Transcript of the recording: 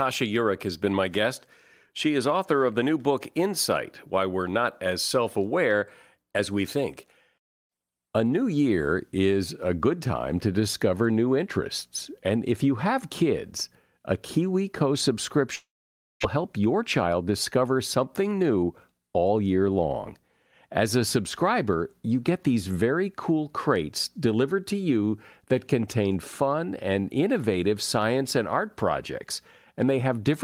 Tasha Eurich has been my guest. She is author of the new book Insight Why We're Not As Self Aware as We Think. A new year is a good time to discover new interests. And if you have kids, a KiwiCo subscription help your child discover something new all year long. As a subscriber, you get these very cool crates delivered to you that contain fun and innovative science and art projects – and they have different